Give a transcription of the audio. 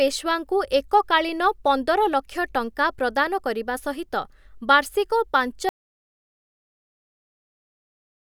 ପେଶୱାଙ୍କୁ ଏକକାଳୀନ ପନ୍ଦର ଲକ୍ଷ ଟଙ୍କା ପ୍ରଦାନ କରିବା ସହିତ ବାର୍ଷିକ ପାଞ୍ଚ ପ୍ରଦାନ